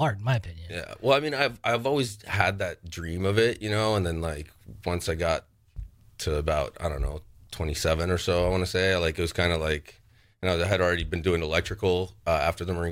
art in my opinion. Yeah. Well, I mean, I've I've always had that dream of it, you know, and then like once I got to about I don't know 27 or so, I want to say, like it was kind of like you know I had already been doing electrical uh, after the Marine